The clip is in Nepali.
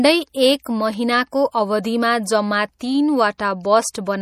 एक महिनाको अवधिमा जम्मा तिनवटा बस्ट